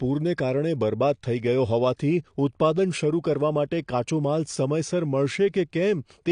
પૂરને કારણે બરબાદ થઈ ગયો હોવાથી ઉત્પાદન શરૂ કરવા માટે કાચો માલ સમયસર મળશે કે કેમ